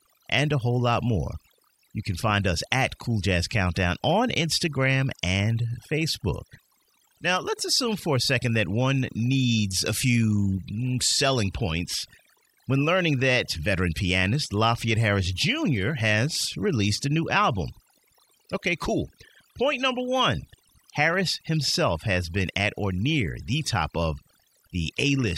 and a whole lot more. You can find us at Cool Jazz Countdown on Instagram and Facebook. Now, let's assume for a second that one needs a few mm, selling points when learning that veteran pianist Lafayette Harris Jr. has released a new album. Okay, cool. Point number one Harris himself has been at or near the top of the A list